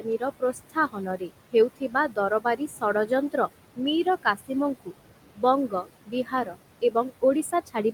ପ୍ରୋତ୍ସାହନରେ ହେଉଥିବା ଦରବାରୀ ଷଡ଼ଯନ୍ତ୍ର ମୀର କାସିମ୍‌ଙ୍କୁ ବଙ୍ଗ, ବିହାର ଏବଂ ଓଡ଼ିଶା ଛାଡ଼ିବାକୁ